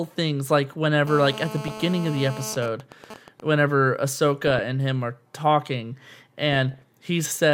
things like whenever like at the beginning of the episode whenever Ahsoka and him are talking and he